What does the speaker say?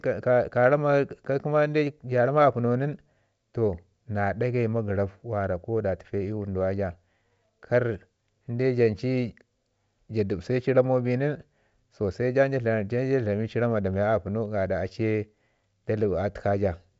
ka kəma ja rama apəno nin toh na ɗagai magəraf wara ko da ɗagai tufe wundu wa ja kar jan cu ja dəbse ci ramau bi nin so se ja dlam rama da miya apəno yaɗa a ci ye da tlap a təka ja